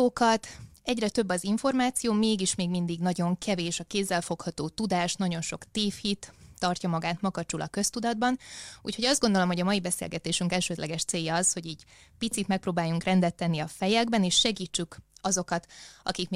autókat, Egyre több az információ, mégis még mindig nagyon kevés a kézzelfogható tudás, nagyon sok tévhit, tartja magát makacsul a köztudatban. Úgyhogy azt gondolom, hogy a mai beszélgetésünk elsődleges célja az, hogy így picit megpróbáljunk rendet tenni a fejekben, és segítsük azokat, akik